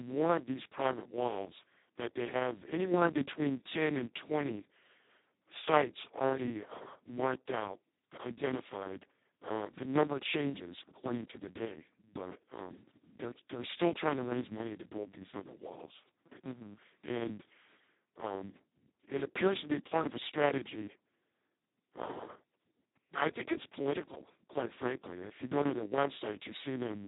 more of these private walls, that they have anywhere between 10 and 20 sites already uh, marked out, identified. Uh, the number changes according to the day, but um, they're they're still trying to raise money to build these other walls right mm-hmm. and um, it appears to be part of a strategy. Uh, I think it's political, quite frankly. If you go to their website, you see them